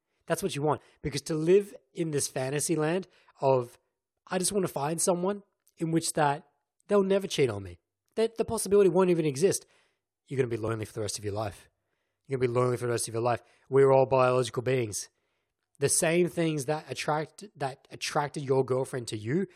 That's what you want. Because to live in this fantasy land of, I just want to find someone in which that they'll never cheat on me. That the possibility won't even exist. You're going to be lonely for the rest of your life. You're going to be lonely for the rest of your life. We're all biological beings. The same things that attract that attracted your girlfriend to you